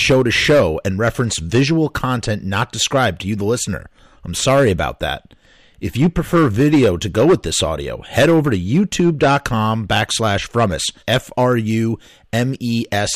show to show and reference visual content not described to you, the listener. I'm sorry about that. If you prefer video to go with this audio, head over to youtube.com backslash frumess, F R U M E S